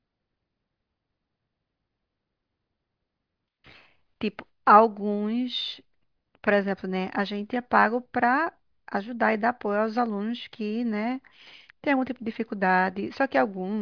Tipo, alguns, por exemplo, né, a gente é pago para ajudar e dar apoio aos alunos que, né, têm algum tipo de dificuldade. Só que alguns,